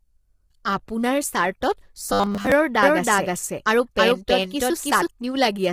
আপোনাৰ চাৰ্টত ছম্ভাৰৰ দাগ আছে আৰু পেন্টত কিছু চাটনিও লাগি